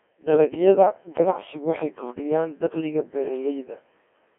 Dalagyada ganacsigu waxay kordhiyaan dakhliga beeralayda.